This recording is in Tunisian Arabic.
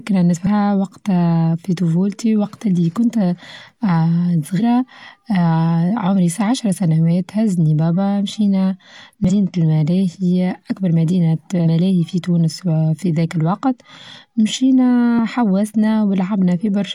ذكرى إني أتذكرها وقت آآ في طفولتي وقت اللي كنت آآ آآ صغيرة، آآ عمري لسة عشر سنوات هزني بابا مشينا لمدينة الملاهي هي اكبر مدينة آآ ملاهي في تونس آآ في ذاك الوقت، مشينا آآ حوسنا ولعبنا في برشا